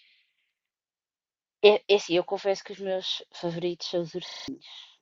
É, é assim, eu confesso que os meus favoritos são os ursinhos,